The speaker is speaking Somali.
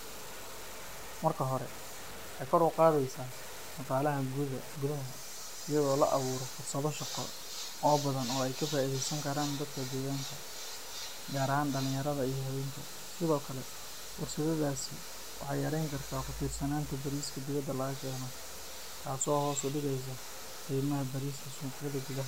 Marka hore, waxay kor u qaadaysaa dhaqaalaha gudaha iyadoo la abuuro fursado shaqo oo badan oo ay ka faa’iideysan karaan dadka deegaanka, gaar ahaan dhalinyarada iyo haweenka. Sidoo kale, warshaddaasi waxay yareyn kartaa ku tiirsanaanta bariiska dibadda laga keeno, taas oo hoos u dhigeysa qiimaha bariiska suuqyada gudaha,